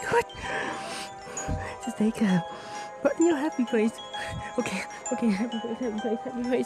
I can't do it. Just take a, you know, happy face. Okay, okay, happy face, happy face, happy face.